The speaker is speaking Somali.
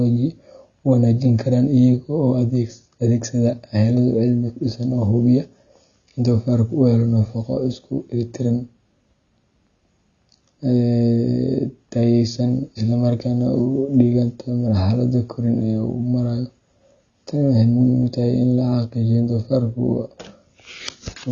wanaajin karaan iyaga oo adeegsada xeelado cilmi ku dhisan oo hubiya in doofarku helo nafaqo isku dheellitiran, tayeysan, isla markaana u dhiganta marxaladda korriin ee uu marayo. Tani waxay muhiim u tahay in la xaqiijiyo in doofarku si